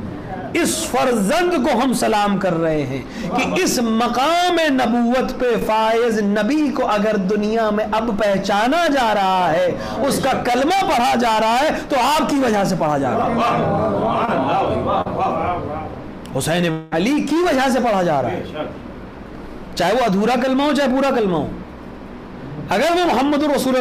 इस फर्जंद को हम सलाम कर रहे हैं कि इस मकाम नबूत पे फायज नबी को अगर दुनिया में अब पहचाना जा रहा है उसका कलमा पढ़ा जा रहा है तो आपकी वजह से पढ़ा जा रहा है हुसैन इबन अली की वजह से पढ़ा जा रहा है चाहे वो अधूरा कलमा हो चाहे पूरा कलमा हो अगर वो मोहम्मद रसूलुल्लाह